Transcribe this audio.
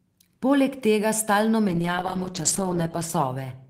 Poleg tega stalno menjavamo časovne pasove.